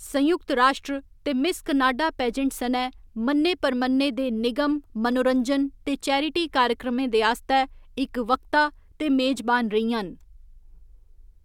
संयुक्त राश्ट्र ते मिस कनाडा पेजेंट सनै मन्ने परमन्ने दे निगम, मनोरंजन ते चैरिटी कार्यक्रमें दे आस्तै इक वक्ता ते मेजबान रेहियां न।